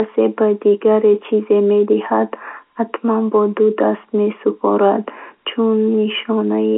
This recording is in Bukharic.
касе ба дигаре чизе медиҳад, ҳатман бо ду даст месупорад, чун нишонаи